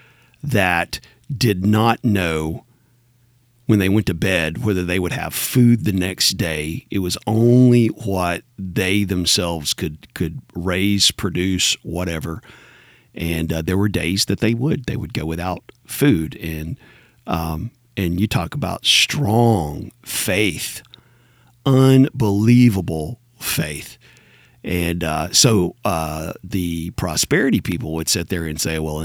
that did not know when they went to bed whether they would have food the next day. It was only what they themselves could could raise, produce, whatever. And uh, there were days that they would they would go without food. And um, and you talk about strong faith, unbelievable faith. And uh, so uh, the prosperity people would sit there and say, well, in